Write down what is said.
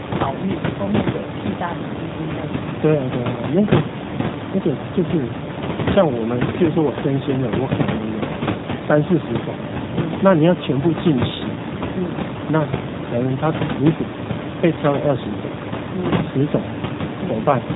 好运，后面有巨大的资金在支持。对啊，对啊，那个那个就是像我们，譬如说我生鲜的，我可能有三四十种，嗯，那你要全部进齐，嗯，那可能他你只被挑了二十种，嗯，十种怎么办？